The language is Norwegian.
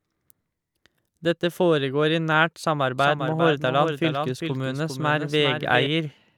Dette foregår i nært samarbeid med Hordaland Fylkeskommune som er vegeier.